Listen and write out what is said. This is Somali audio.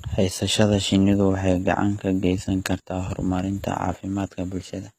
Haysashada shinnidu waxay gacan ka geysan kartaa horumarinta caafimaadka bulshada.